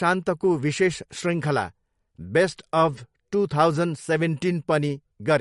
वर्षान्तको विशेष शृङ्खला, best of two thousand seventeen पनि गरे।